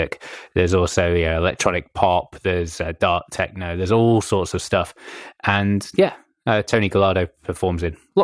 There's also yeah, electronic pop. There's uh, dark techno. There's all sorts of stuff, and yeah, uh, Tony Gallardo performs in